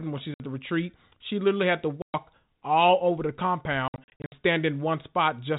when she's at the retreat, she literally had to walk all over the compound and stand in one spot just